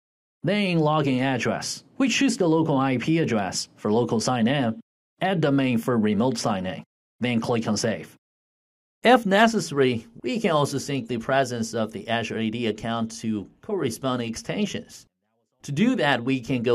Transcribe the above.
Then login address, we choose the local IP address for local sign-in, add domain for remote sign-in, then click on Save. If necessary, we can also sync the presence of the Azure AD account to corresponding extensions. To do that, we can go